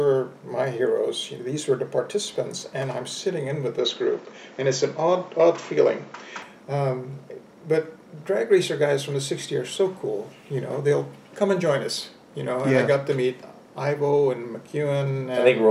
were my heroes. These were the participants, and I'm sitting in with this group, and it's an odd, odd feeling. Um, but drag racer guys from the 60s are so cool. You know, they'll come and join us. You know, and yeah. I got to meet Ivo and McEwen. And I think